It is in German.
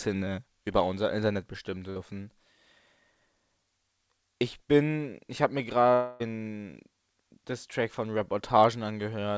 Einzelne über unser Internet bestimmen dürfen ich bin, ich habe mir gerade den Distrack von Reportagen angehört